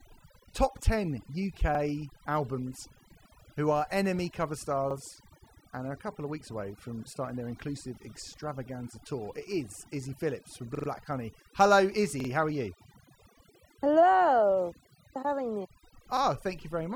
top 10 UK albums, who are NME cover stars, and are a couple of weeks away from starting their inclusive extravaganza tour. It is Izzy Phillips from Black Honey. Hello, Izzy. How are you? Hello. for having me. Oh, thank you very